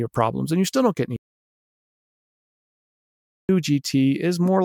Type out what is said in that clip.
problems and you still don't get any new gt is more